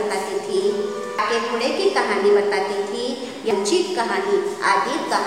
बताती थी के घोड़े की कहानी बताती थी या वीरोचित कहानी आदि